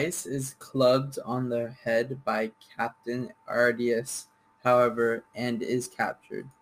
is clubbed on the head by Captain Ardias, however, and is captured.